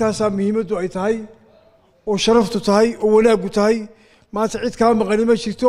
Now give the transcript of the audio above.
intaasaa muhiimaddu ay tahay oo sharaftu tahay oo wanaaggu tahay maanta cid kaa maqani ma jirto